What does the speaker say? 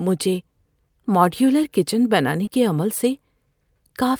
مجھے modular kitchen بنانے کے عمل سے کافی